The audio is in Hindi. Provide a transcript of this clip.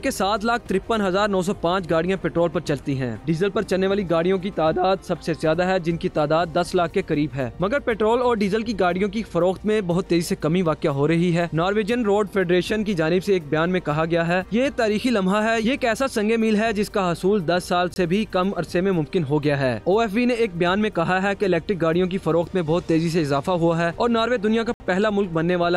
जबकि सात लाख तिरपन हजार नौ सौ पाँच गाड़ियाँ पेट्रोल आरोप चलती है डीजल आरोप चलने वाली गाड़ियों की तादाद सबसे ज्यादा है जिनकी तादाद दस लाख के करीब है मगर पेट्रोल और डीजल की गाड़ियों की फरोख्त में बहुत तेजी ऐसी कमी वाक़ हो रही है नॉर्वेजन रोड फेडरेशन की जानब ऐसी एक बयान में कहा गया है ये तारीखी लम्हा है ये एक ऐसा संगे मील है जिसका हसूल दस साल ऐसी भी कम अरसे में मुमकिन हो गया है ओ ने एक बयान में कहा है की इलेक्ट्रिक गाड़ियों की फरोख्त में बहुत तेजी ऐसी इजाफा हुआ है और नॉर्वे दुनिया का पहला मुल्क बनने वाला